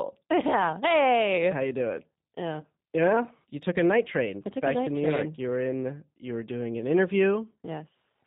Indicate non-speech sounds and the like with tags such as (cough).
Yeah. (laughs) Hey. How you doing? Yeah. Yeah? You took a night train I took back a night to New train. York. You were in you were doing an interview. Yes.